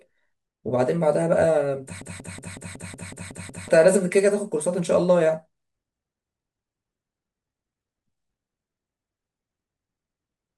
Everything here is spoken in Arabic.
وبعدين بعدها بقى امتحنت فانت لازم كده كده تاخد كورسات ان شاء الله يعني